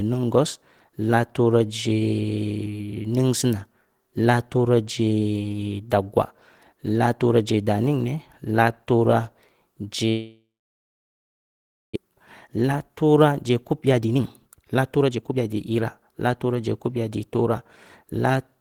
nungwas, laa tooraa je ningsiinaa, laa tooraa je daggwaa, laa tooraa je daningne, laa tooraa je laa tooraa je kub ya di ning, laa tooraa je kub ya di iiraa, laa tooraa je kub ya di tooraa, laa